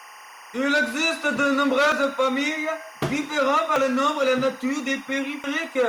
Il existe de nombreuses familles, différant par le nombre et la nature des périphériques.